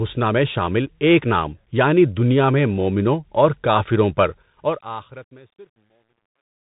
الحسنی میں شامل ایک نام یعنی دنیا میں مومنوں اور کافروں پر اور آخرت میں صرف مؤمنوں پر رحم